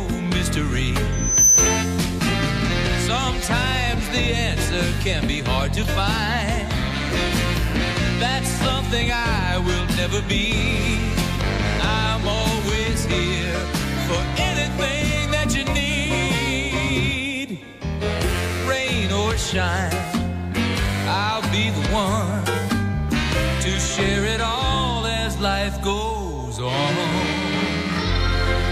mystery. Sometimes the answer can be hard to find. That's something I will never be. I'm always here for anything that you need. Rain or shine, I'll be the one share it all as life goes on.